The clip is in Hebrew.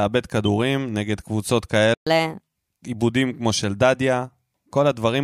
לאבד כדורים נגד קבוצות כאלה, עיבודים כמו של דדיה, כל הדברים